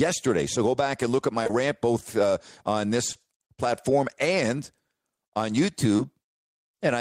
yesterday. So go back and look at my rant both uh, on this platform and on YouTube. And I